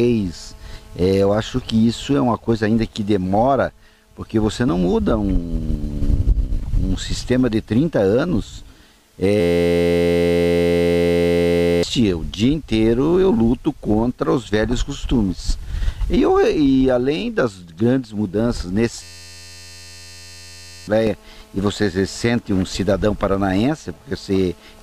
leis. É, eu acho que isso é uma coisa ainda que demora, porque você não muda um, um sistema de 30 anos é, persistir. O dia inteiro eu luto contra os velhos costumes. E, eu, e além das grandes mudanças nesse Assembleia e você se sente um cidadão paranaense, porque você